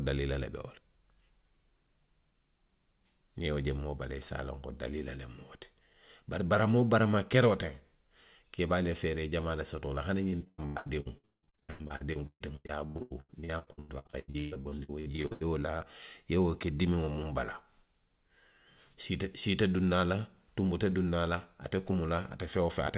daliila le be wo la. Niŋ i ye wo je moo bala, i se a loŋ ko daliila lemu wo ti. Bari barama woo barama keroo teŋ. keebaalu ye feree jamaa le soto wo la, hani ňiŋ tanbaa diŋo. tanbaa diŋ kitiŋo, i ye a buruu, niŋ i ye a kuntu, a ka jio le bondi, wo jio, i ye wo laa, i ye wo ke dimiŋo muŋ bala, sii, sii te duŋ na a. la. tubu te duŋ na a la, ate kumu la, ate feŋ woo feŋ, ate